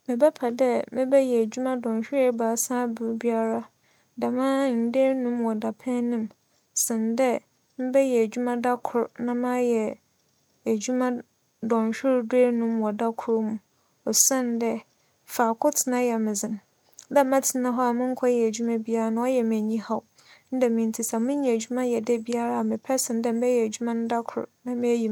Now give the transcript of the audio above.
Mebɛpɛ dɛ mebɛyɛ edwuma ndͻnhwer ebiasa aber biara dɛmara nda enum wͻ dapɛn no mu sen dɛ mebɛyɛ edwuma da kor na mayɛ edwuma dͻnhwer duenum wͻ da kor mu osiandɛ, faakor tsena yɛ me dzen. Dɛ mebɛtsena hͻ a mennkɛyɛ edwuma biara no ͻyɛ me enyihaw, ne dɛm ntsi sɛ menya edwuma yɛ dabiara a, mepɛ sen dɛ mebɛyɛ edwuma no da kor na meyi